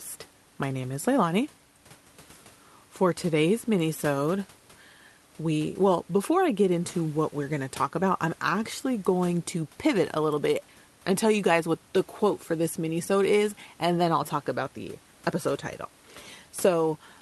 host. My name is Leilani. For today's minisode, we well, before I get into what we're going to talk about, I'm actually going to pivot a little bit and tell you guys what the quote for this minisode is, and then I'll talk about the episode title. So